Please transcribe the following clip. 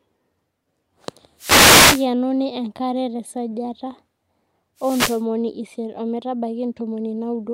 keikenuni enkare tesajata oo ntomoni isiet ometbaiki ntomoni naaudo